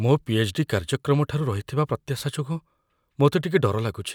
ମୋ ପିଏଚ୍.ଡି. କାର୍ଯ୍ୟକ୍ରମ ଠାରୁ ରହିଥିବା ପ୍ରତ୍ୟାଶା ଯୋଗୁଁ ମୋତେ ଟିକେ ଡର ଲାଗୁଛି।